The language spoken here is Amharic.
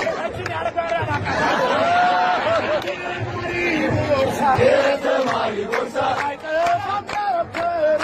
anche ne are karana kare bolsa ket mari bolsa aite band pere